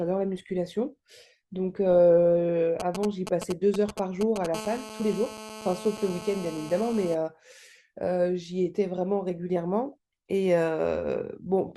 j'adore la musculation. Donc euh, avant, j'y passais deux heures par jour à la salle, tous les jours. Enfin, sauf le week-end, bien évidemment, mais euh, euh, j'y étais vraiment régulièrement. Et euh, bon,